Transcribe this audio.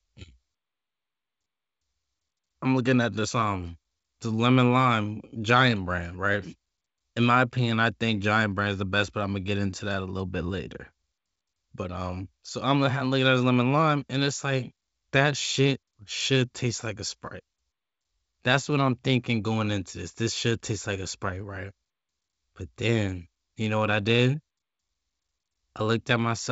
I'm looking at this um the lemon lime giant brand, right? In my opinion, I think giant brand is the best, but I'm gonna get into that a little bit later. But um, so I'm looking at this lemon lime, and it's like that shit should taste like a sprite. That's what I'm thinking going into this. This should taste like a Sprite, right? But then, you know what I did? I looked at myself